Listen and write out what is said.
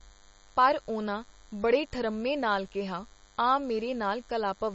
ਪਰ ਉਹਨਾਂ ਬੜੇ ਠਰੰਮੇ ਨਾਲ ਕੀਹਾ, ਆ ਮੇਰੇ ਨਾਲ ਕਲਾ-ਭਵਨ.